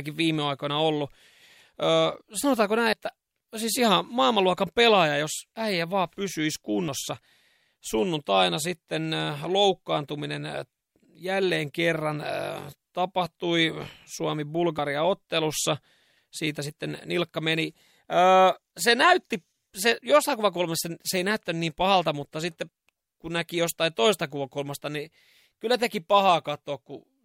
ainakin viime aikoina ollut. Öö, sanotaanko näin, että siis ihan maailmanluokan pelaaja, jos äijä vaan pysyisi kunnossa. Sunnuntaina sitten loukkaantuminen jälleen kerran tapahtui Suomi-Bulgaria-ottelussa. Siitä sitten nilkka meni. se näytti, se, jossain kuvakulmassa se ei näyttänyt niin pahalta, mutta sitten kun näki jostain toista kuvakulmasta, niin kyllä teki pahaa katsoa, kun